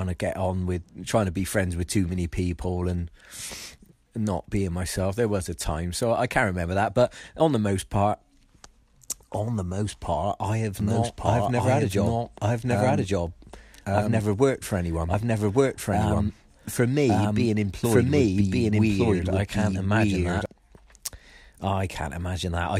to get on with, trying to be friends with too many people, and not being myself. There was a time, so I can't remember that. But on the most part, on the most part, I have not. I've never had a job. Um, I've never worked for anyone. Um, for me, being employed would be weird. I can't imagine that. I can't imagine that. I